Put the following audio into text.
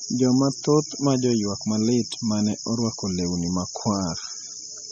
Jomathoth ma joywak malit ma ne orwako lewni makwar,